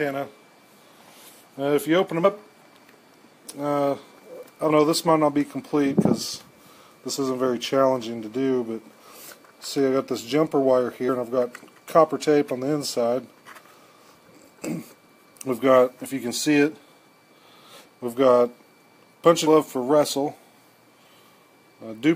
antenna. Uh, if you open them up, uh, I know, this might not be complete because this isn't very challenging to do, but see I got this jumper wire here and I've got copper tape on the inside. we've got, if you can see it, we've got punching glove for wrestle,